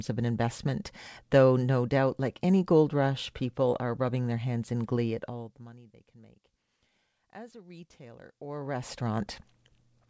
of an investment, though, no doubt, like any gold rush, people are rubbing their hands in glee at all the money they can make. As a retailer or restaurant,